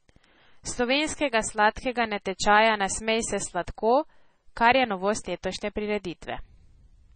Slovenskega sladkega natečaja Nasmej se sladko, kar je novost letošnje prireditve.